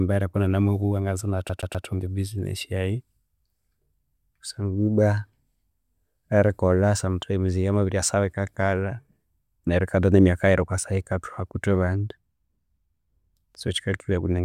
embere kunana mabugha nganza enathunga e business eyo kusangwa ibwa erikolha some times ryamabiryasa rikakalha neryu kandi ne myaka yirikwasa yikathuhwaku ithwe bandi so kikalheka engabugha indi